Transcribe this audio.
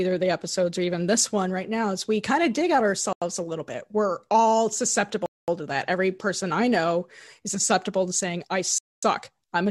either the episodes or even this one right now is we kind of dig out ourselves a little bit we're all susceptible to that every person i know is susceptible to saying i suck i'm a